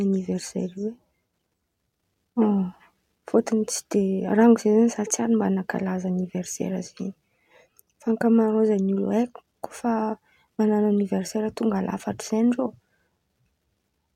aniversera io e, fôtiny tsy de rango- zahay zan̈y. Za tsy ary nankalaza aniversera zen̈y fa ankamarôzan̈y olo haiko ko fa man̈ano aniversera tonga lafatra zen̈y irô